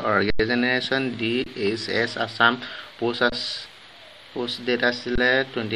organisation D H S Assam post আছ post date আছিলে twenty